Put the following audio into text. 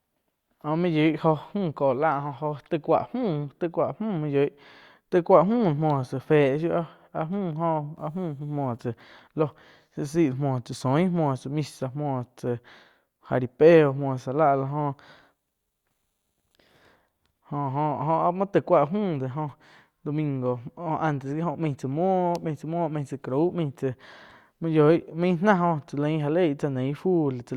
Jo mai yoi jó mü ko láh jóh taig cuáh mü main yoih taig cuá müh fé shiu áh-áh mü mouh tsá muoh tsá sóí, mouh tsá misa, mouh tsá jaripeo já la áh la jó-jó áh tai cua müh jóh domingo antes gi main tsá muoh,. ain tsá muoh, main tsá crau main yih main náh cha lein já leih tsáh fu chá